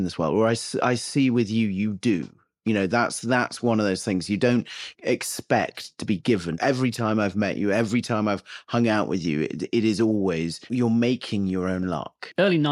this world. Or I, I see with you, you do you know, that's that's one of those things you don't expect to be given. Every time I've met you, every time I've hung out with you, it, it is always you're making your own luck. Early